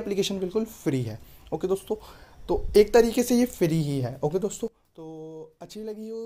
application बिल्कुल free है okay दोस्तों तो एक तरीके से ये फ्री ही है ओके दोस्तों तो अच्छी लगी हो